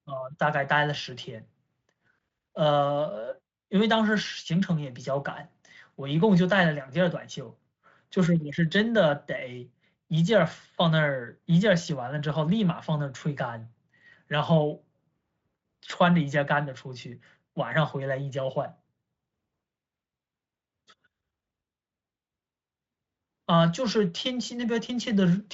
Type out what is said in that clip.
呃，大概待了十天。呃，因为当时行程也比较赶，我一共就带了两件儿短袖，就是我是真的得一件儿放那儿，一件儿洗完了之后立马放那儿吹干，然后穿着一件干的出去，晚上回来一交换。啊，就是天气那边天气的